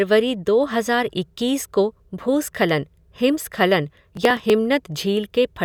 February दो हज़ार इक्कीस को भूस्खलन, हिमस्खलन या हिमनद झील के